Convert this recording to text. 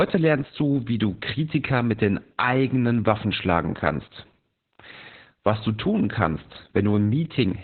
Heute lernst du, wie du Kritiker mit den eigenen Waffen schlagen kannst. Was du tun kannst, wenn du im Meeting